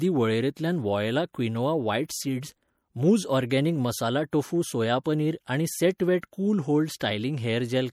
वळेरेंतल्यान वॉयला quinoa white seeds, मुझ organic masala tofu soya paneer आनी set wet cool hold styling hair gel